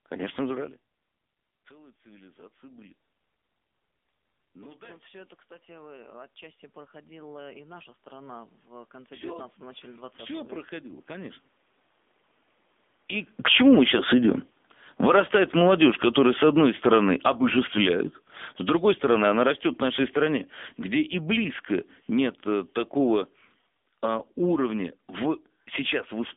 Конечно, жрали. Целые цивилизации были. Ну, ну да. Вот все это, кстати, отчасти проходила и наша страна в конце 19-го, начале 20 го Все проходило, конечно. И к чему мы сейчас идем? Вырастает молодежь, которая, с одной стороны, обожествляют, с другой стороны, она растет в нашей стране, где и близко нет э, такого а, уровня в сейчас